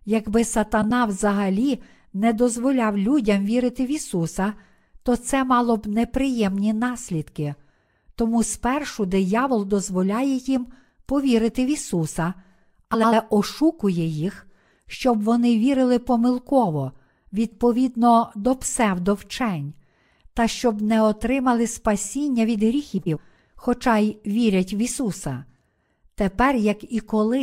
Якби сатана взагалі не дозволяв людям вірити в Ісуса, то це мало б неприємні наслідки. Тому спершу диявол дозволяє їм повірити в Ісуса, але ошукує їх, щоб вони вірили помилково, відповідно до псевдовчень, та щоб не отримали спасіння від гріхів, хоча й вірять в Ісуса. Тепер, як і колись